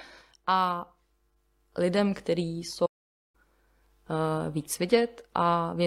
A lidem, kteří jsou uh, víc vidět a